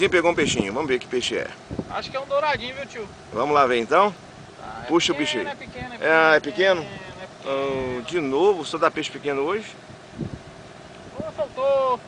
pegou um peixinho. Vamos ver que peixe é. Acho que é um douradinho, viu, tio? Vamos lá ver então. Ah, é Puxa pequeno, o peixe. aí. É pequeno, é, é, é pequeno. É, é pequeno? Oh, de novo, só dá peixe pequeno hoje? Oh, soltou.